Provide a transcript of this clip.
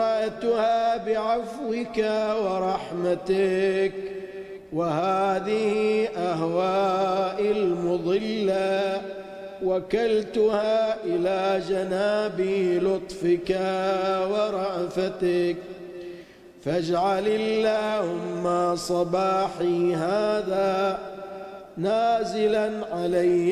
درأتها بعفوك ورحمتك وهذه أهوائي المضلة وكلتها إلى جنابي لطفك ورأفتك فاجعل اللهم صباحي هذا نازلا علي